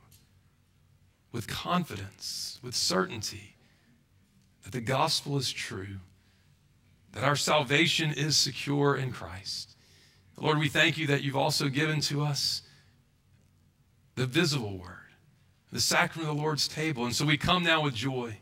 with confidence, with certainty, that the gospel is true, that our salvation is secure in Christ. Lord, we thank you that you've also given to us the visible word the sacrament of the Lord's table. And so we come now with joy